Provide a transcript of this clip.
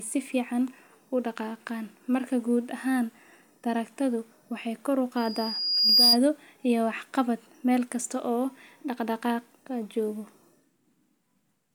si fiican u dhaqaaqaan. Marka guud ahaan, taraagtadu waxay kor u qaaddaa badbaado iyo waxqabad meel kasta oo dhaqdhaqaaq jiro.